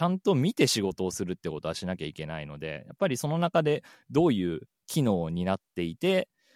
ゃんと見て仕事をするってことはしなきゃいけないので、やっぱりその中でどういう機能を担っていて、